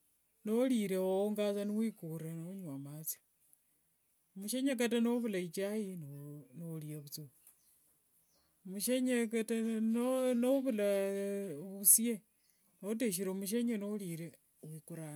nolire owongangasa niwikure, nonywa mathi. Mushene ata nouma ichai nolia vuthua. Mushene ata novula vusie, noteshere omushene nolire wikurangasa.